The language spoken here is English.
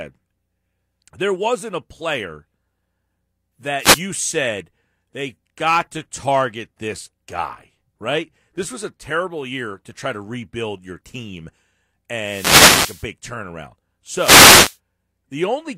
there wasn't a player that you said they got to target this guy, right? This was a terrible year to try to rebuild your team and make a big turnaround. So, the only